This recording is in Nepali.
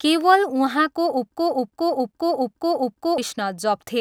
केवल उहाँको कृष्ण जप्थे।